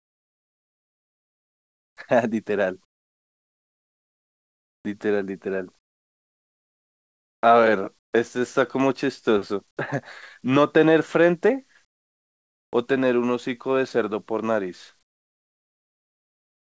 literal, literal, literal. A ver, este está como chistoso. No tener frente o tener un hocico de cerdo por nariz.